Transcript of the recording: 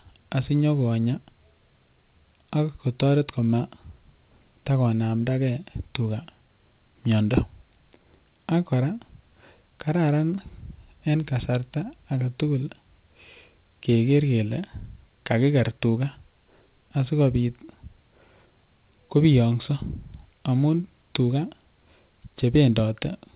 asinyokonya ak kotoret komatakonamdake tuga miondo ak kora kararan en kasarta ake tugul keker kele kakiker tuga asikobit kobiongso amun tuga chependote